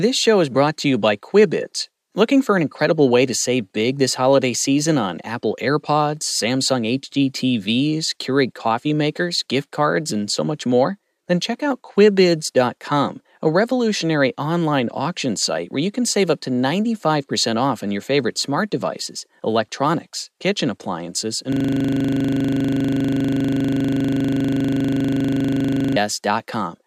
This show is brought to you by Quibbits. Looking for an incredible way to save big this holiday season on Apple AirPods, Samsung HD TVs, Keurig coffee makers, gift cards, and so much more? Then check out Quibids.com, a revolutionary online auction site where you can save up to 95% off on your favorite smart devices, electronics, kitchen appliances, and S.com.